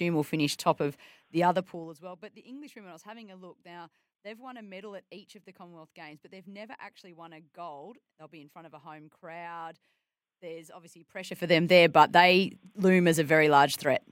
will finish top of the other pool as well. But the English women, I was having a look now, they've won a medal at each of the Commonwealth Games, but they've never actually won a gold. They'll be in front of a home crowd. There's obviously pressure for them there, but they loom as a very large threat.